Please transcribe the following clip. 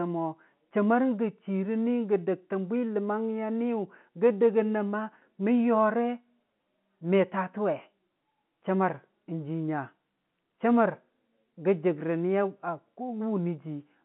mo chəmmər gə chii rə ni gə dəgtən bwi ləmmanga niyʊ, gə dəgənə ma mən yoore me taatə we, chəmmər n'jii nya, chəmmər gə jəgrə niya a ko gən wunɨ jii,